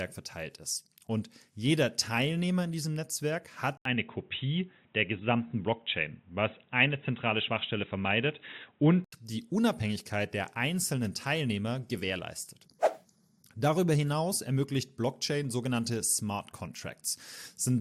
verteilt ist. Und jeder Teilnehmer in diesem Netzwerk hat eine Kopie der gesamten Blockchain, was eine zentrale Schwachstelle vermeidet und die Unabhängigkeit der einzelnen Teilnehmer gewährleistet. Darüber hinaus ermöglicht Blockchain sogenannte Smart Contracts. Das sind